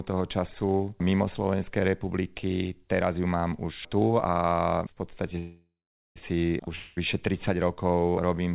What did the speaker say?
toho času mimo Slovenskej republiky, teraz ju mám už tu a v podstate si už vyše 30 rokov robím